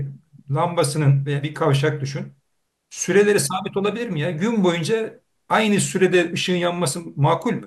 lambasının veya bir kavşak düşün. Süreleri sabit olabilir mi ya? Gün boyunca aynı sürede ışığın yanması makul mü?